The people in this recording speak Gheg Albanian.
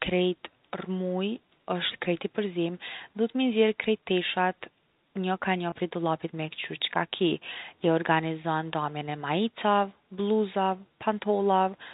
krejt rrëmuj, osht krejt i përzim, duhet me i nxjerr krejt teshat njo ka njo prej dollapit me kqyr çka ki. I organizon ndamjen e maicave, blluzave, pantollave,